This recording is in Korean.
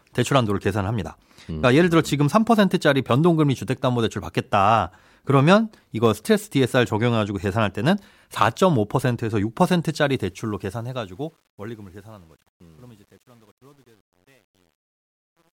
대출 한도를 계산합니다. 그러니까 예를 들어 지금 3%짜리 변동금리 주택담보대출 받겠다. 그러면 이거 스트레스 DSR 적용해가지고 계산할 때는 4.5%에서 6%짜리 대출로 계산해가지고 원리금을 계산하는 거죠. 음. 그러면 이제 대출 한도가 줄어들게 될 텐데. 예. 그럼 이